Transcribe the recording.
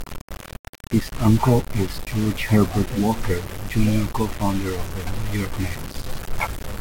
His uncle is George Herbert Walker, Junior co-founder of the New York Mets.